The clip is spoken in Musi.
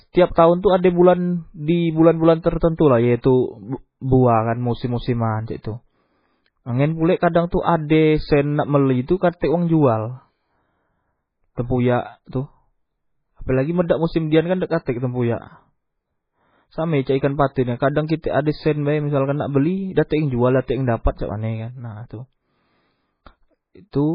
setiap taon tu ade bulan di bulan bulan tertentula ye tu bu buah kan mosem moseman cak tu nah ngen pulek kadang tu ade sen nak beli tu katek wang jual tempuyak tu apelagi men dak mosem dian kan dak katek tempuyak same cak ikan paten na kadang kitek ade sen bae misalkan nak beli dak tek yang jual dak tek yang dapat cak mane kan na tu itu